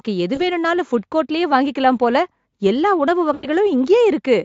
எது வேணுனாலும் புட் கோர்ட்லயே வாங்கிக்கலாம் போல, எல்லா உணவு வகைகளும் இங்கேயே இருக்கு